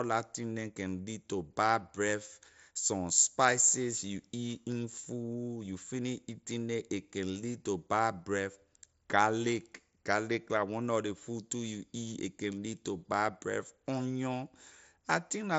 lah tin and can lead to bad breath some spices you eat in food you finish eating ley it can lead to bad breath garlic garlic la one nor ley food too you eat it can lead to bad breath onion I think la